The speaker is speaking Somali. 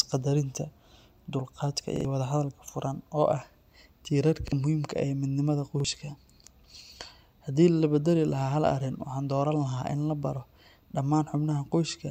isqaddarinta, dulqaadka iyo wada hadalka furan oo ah tiirarka muhiimka u ah midnimada qoyska. Haddii la baddali lahaa hal arrin, waxaan dooran lahaa in la baro dhammaan xubnaha qoyska